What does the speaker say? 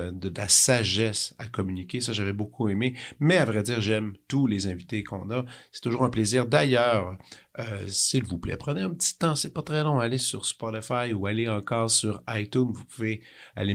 de, la sagesse à communiquer. Ça, j'avais beaucoup aimé. Mais à vrai dire, j'aime tous les invités qu'on a. C'est toujours un plaisir. D'ailleurs, euh, s'il vous plaît, prenez un petit temps. C'est pas très long. Allez sur Spotify ou allez encore sur iTunes. Vous pouvez aller